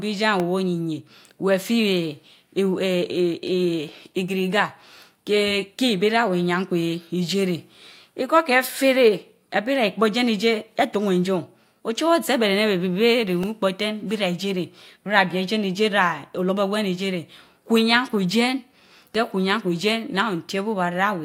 bi isich yien weh fe can giriga keh hi ibi ra awéh anama jyankuch ijich rén because ke wa Feh rèh abi ra ipóh ken ihieh, atun ujun?, ochowartsi ebéré anéh bébi beh bira awi opor Otean bira Wich rehra ebi eten, ra olabo isie reh kwu ijankwe ijien ke kau tenn Lyankue ijien naa ontie obga ra qwe'l